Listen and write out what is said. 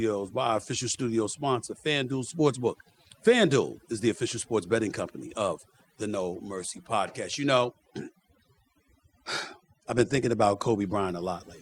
by our official studio sponsor, FanDuel Sportsbook. FanDuel is the official sports betting company of the No Mercy podcast. You know, I've been thinking about Kobe Bryant a lot lately.